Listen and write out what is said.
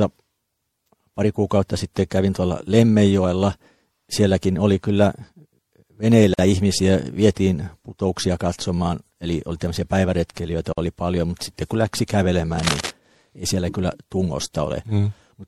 Pari kuukautta sitten kävin tuolla Lemmenjoella. Sielläkin oli kyllä veneillä ihmisiä, vietiin putouksia katsomaan, eli oli tämmöisiä päiväretkelijöitä, oli paljon, mutta sitten kun läksi kävelemään, niin ei siellä kyllä tungosta ole. Mm. Mut